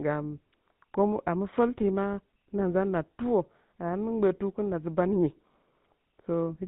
gam ko ami feltima hɨna nzan hɨna tuwo a hɨn mɨ mgbə tukɨn hɨna dzɨ bannyi so hɨchi